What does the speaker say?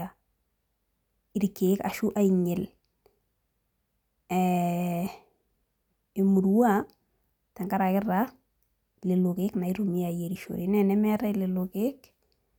irkeek ashu aingial. emurua, tenkaraki taa lelo keek itumia aayierisho. naa tenemeetae lelo keek.